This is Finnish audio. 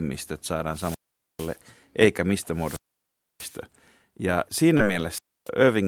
vähemmistöt saadaan eikä mistä Ja siinä mielessä Irvingin